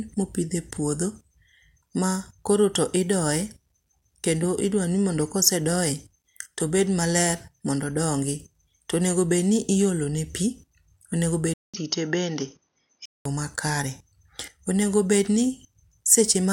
mopidh e puodho. Ma koro to idoye, kendo idwaro ni mondo ka osedoye to obedo maler, mondo odongi. To onego bed iolone pi, onego bed ni irite bende eyo makare. Onego bedni seche ma